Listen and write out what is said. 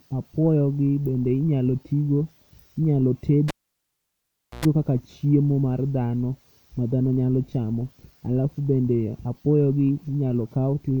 apuoyo gi bende inyalo tigo, inyalo tedgi, kaka chiemo mar dhano ma dhano nyalo chamo. Alafu bende apuoyo gi inyalo kaw ti